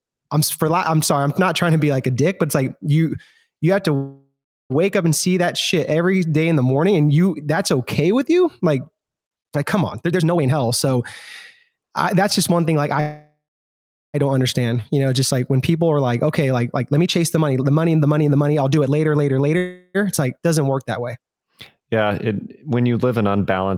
I'm for I'm sorry, I'm not trying to be like a dick, but it's like you you have to wake up and see that shit every day in the morning, and you that's okay with you, like like come on, there, there's no way in hell. So. I, that's just one thing like I don't understand. You know, just like when people are like, okay, like like let me chase the money, the money, and the money, and the money. I'll do it later, later, later. It's like doesn't work that way. Yeah, it, when you live an unbalanced